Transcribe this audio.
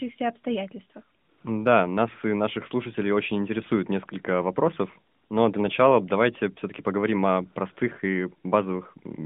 обстоятельствах. Да, нас и наших слушателей очень интересуют несколько вопросов, но для начала давайте все-таки поговорим о простых и базовых